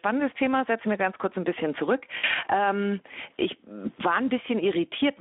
spannendes Thema, setzen wir ganz kurz ein bisschen zurück. Ähm, ich war ein bisschen irritiert.